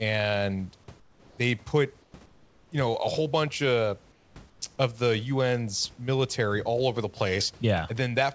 and they put you know a whole bunch of of the UN's military all over the place. Yeah. And then that